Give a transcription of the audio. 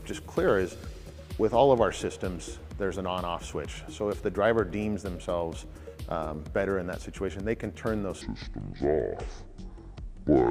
just clear is with all of our systems, there's an on-off switch. So if the driver deems themselves um, better in that situation, they can turn those systems off.